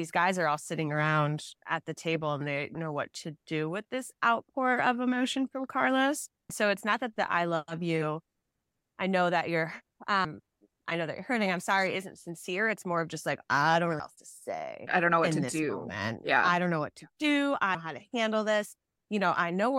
these guys are all sitting around at the table and they know what to do with this outpour of emotion from Carlos. so it's not that the I love you, I know that you're um I know that you're hurting. I'm sorry isn't sincere. It's more of just like, I don't really else to say. I don't know what to do. Moment. Yeah. I don't know what to do. I know how to handle this. You know, I know we're